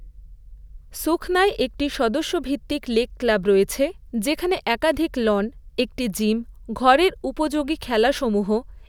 সুখনায় একটি সদস্য ভিত্তিক লেক ক্লাব রয়েছে যেখানে একাধিক লন, একটি জিম, ঘরের উপযোগী খেলাসমূহ,